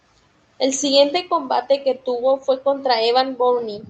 El siguiente combate que tuvo fue contra Evan Bourne,